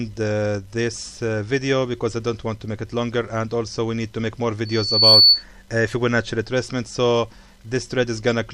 end uh, this uh, video because I don't want to make it longer and also we need to make more videos about uh, Fibonacci retracement. So this trade is gonna